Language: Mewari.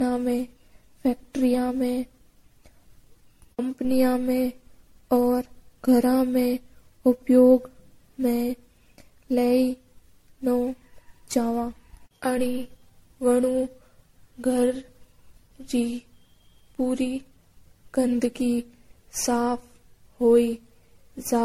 मा घरा मा फैक्टेरियाँ मा काम मा लावा हवे। वानू घर री पूरी गंदगी साफ हो